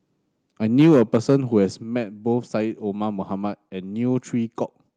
I knew a person who has met both Syed Omar Mohamed and Neo Chwee Kok